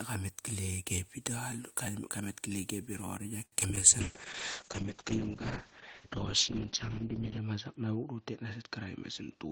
qamet gale Gebbi da qamet gale Gebbi roqori yake mesan kamet galam ga doqosi mat sangam dame enemas ak navuk dut tet nasat karak e messan. But tuqud